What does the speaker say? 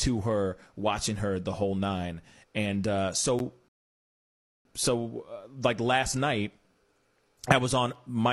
to her, watching her the whole nine. And uh, so so uh, like last night, I was on my